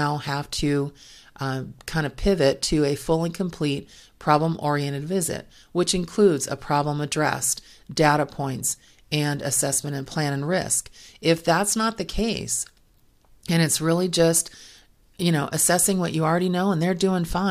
have to uh, kind of pivot to a full and complete problem oriented visit, which includes a problem addressed, data points, and assessment and plan and risk. If that's not the case, and it's really just you know, assessing what you already know and they're doing fine,